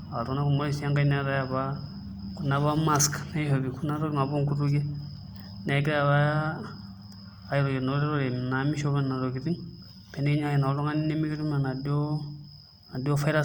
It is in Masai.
iltung'ana kumok neetai sii apa Kuna tokitin oo nkutukie negira apa ajoki olorere mishopo Nena tokitin paa tenikinyikaki oladuo tung'ani nimikitum enaduo